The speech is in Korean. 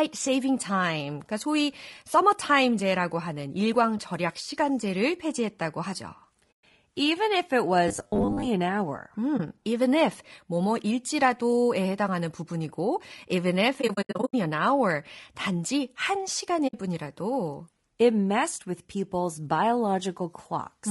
saving time. 그러니까 소위 서머타임제라고 하는 일광 절약 시간제를 폐지했다고 하죠. even if it was only an hour. 음, even if 뭐뭐일지라도에 해당하는 부분이고 even if it was only an hour 단지 한 시간일 뿐이라도 It messed with people's biological clocks.